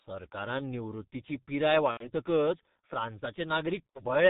सरकारान निवृत्तीची पिराय वाडयतकच फ्रांसाचे नागरीक खुबळ्ळे.